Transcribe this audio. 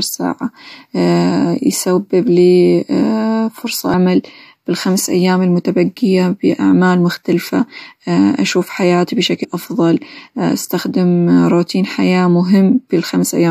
ساعة يسبب لي فرصة أعمل بالخمس أيام المتبقية بأعمال مختلفة، أشوف حياتي بشكل أفظل، استخدم روتين حياة مهم بالخمس أيام